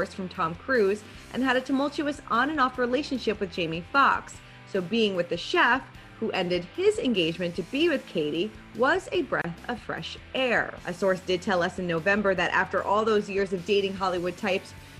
from Tom Cruise and had a tumultuous on and off relationship with Jamie Foxx. So, being with the chef, who ended his engagement to be with Katie, was a breath of fresh air. A source did tell us in November that after all those years of dating Hollywood types,